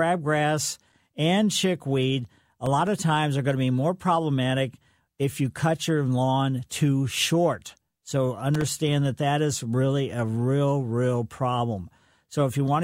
crabgrass and chickweed a lot of times are going to be more problematic if you cut your lawn too short. So understand that that is really a real, real problem. So if you want